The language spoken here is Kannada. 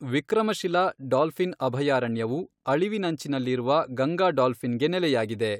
ವಿಕ್ರಮಶಿಲಾ ಡಾಲ್ಫಿನ್ ಅಭಯಾರಣ್ಯವು ಅಳಿವಿನಂಚಿನಲ್ಲಿರುವ ಗಂಗಾ ಡಾಲ್ಫಿನ್ಗೆ ನೆಲೆಯಾಗಿದೆ.